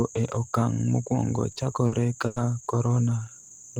e okang' mokwongo chakore ka korona